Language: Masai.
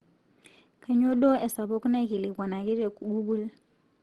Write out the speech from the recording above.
kainyoo duo esapuk naikilikuanaki te google